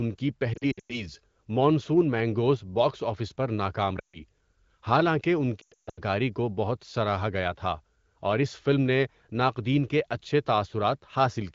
ان کی پہلی release, monsoon mangoes, box office پر ناکام حالانکہ ان کی اداکاری کو بہت سراہا گیا تھا اور اس فلم نے ناقدین کے اچھے تأثرات حاصل